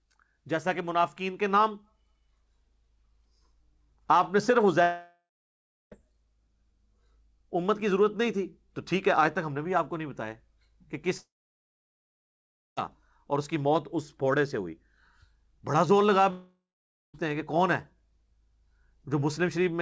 جیسا کہ منافقین کے نام آپ نے صرف حذیفہ امت کی ضرورت نہیں تھی تو ٹھیک ہے آج تک ہم نے بھی آپ کو نہیں بتایا کہ کس اور اس کی موت اس پھوڑے سے ہوئی بڑا زور لگا ہیں کہ کون ہے جو مسلم شریف